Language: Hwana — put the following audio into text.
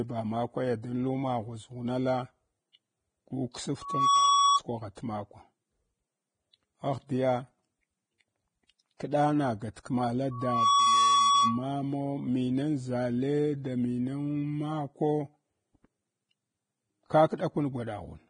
jeba makwaya dam luma ghun ghunala kuksftam kaghma skwagh tmakw. Ahdiya kda na galkama la dallo, nda mamo, minm zale nda minin mako kakɗakum gwaɗaghun